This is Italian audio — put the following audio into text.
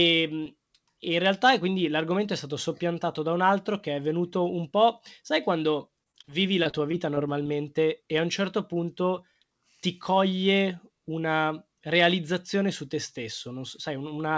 ehm, in realtà quindi l'argomento è stato soppiantato da un altro che è venuto un po'... Sai quando vivi la tua vita normalmente e a un certo punto ti coglie una realizzazione su te stesso, non so, sai, una...